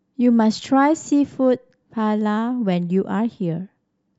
you must try seafood Paella when you are here